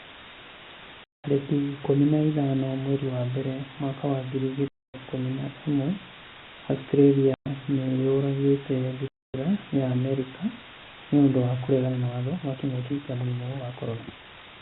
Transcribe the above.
tarĩki ikũmi na ithano mweri wa mbere mwaka wa ngiri igĩrĩ ikũmi na ĩmweAustralia nĩ yũragĩte ndutura ya Amerika 'nĩ ũndũ wa kũregana mawatho ma kĩngũki kia mũrimũ wa CORONA